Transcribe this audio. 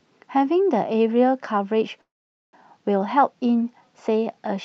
having the aerial coverage will help in say A